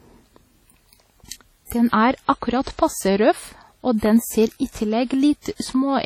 Den er akkurat passe røff , og den ser i tillegg litt